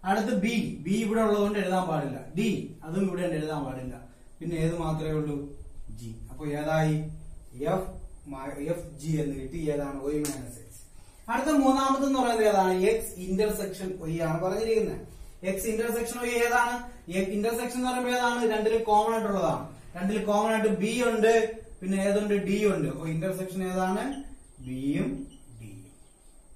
അടുത്ത് B B ഇവിടെ ഉള്ളതുകൊണ്ട് എഴുതാൻ പാടില്ല ഡി അതും ഇവിടെ എഴുതാൻ പാടില്ല പിന്നെ ഏത് മാത്രമേ ഉള്ളൂ ജി അപ്പൊ ഏതായി എഫ് എഫ് ജി എന്ന് കിട്ടി ഏതാണ് ഒ മൈനസ് എക്സ് അടുത്ത മൂന്നാമത് എന്ന് പറയുന്നത് ഏതാണ് എക്സ് ഇന്റർസെക്ഷൻ ഒയ് ആണ് പറഞ്ഞിരിക്കുന്നത് എക്സ് ഇന്റർസെക്ഷൻ ഒയ് ഏതാണ് ഇന്റർസെക്ഷൻ എന്ന് പറയുമ്പോൾ ഏതാണ് രണ്ടിൽ കോമൺ ആയിട്ടുള്ളതാണ് രണ്ടിൽ കോമൺ ആയിട്ട് ബി ഉണ്ട് പിന്നെ ഏതുണ്ട് ഡി ഉണ്ട് അപ്പൊ ഇന്റർസെക്ഷൻ ഏതാണ് ബിയും ഡിയും